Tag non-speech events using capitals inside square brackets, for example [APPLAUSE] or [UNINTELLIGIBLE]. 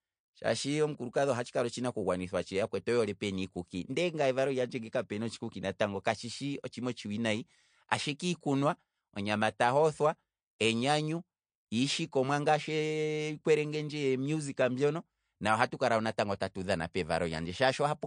shahsi omukulukadhi ohatshi kala otshinaku gwathithwa tshe yakwetu oyoole pena iikuki, nde ngaye evalo lyandje nge kapena otshikuki, katshishi otshiima otshiwinayi, ashike iikunwa, onayama tayi othwa, enyanyu, iishikomwa ngashi yiii kwelengendjo [UNINTELLIGIBLE] mbyono, nayo ohatu kala wo tatu dhana pevalo lyandje shaashi ohapu